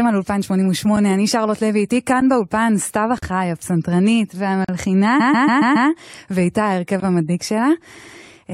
על אולפן 88, אני שרלוט לוי, איתי כאן באולפן סתיו החי, הפסנתרנית והמלחינה, ואיתה ההרכב המדליק שלה. אה,